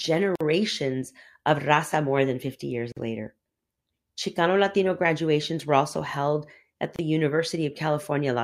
generations of raza more than 50 years later. Chicano Latino graduations were also held at the University of California,